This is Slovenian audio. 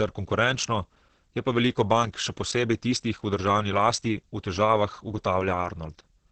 konkurenčno, je pa veliko bank, še posebej tistih v državni lasti, v težavah, ugotavlja Arnold.